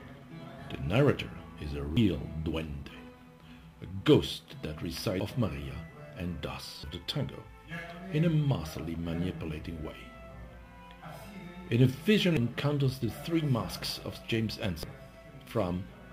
The narrator is a real duende, a ghost that recites of Maria and thus of the tango, in a masterly manipulating way. In a visionary encounters the three masks of James Ensor, from